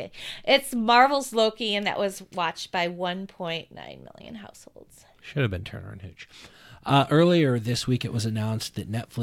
kidding. It's Marvel's Loki, and that was watched by 1.9 million households. Should have been Turner and Hooch. Uh, earlier this week, it was announced that Netflix